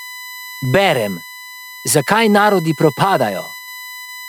Berem: "Zakaj narodi propadajo?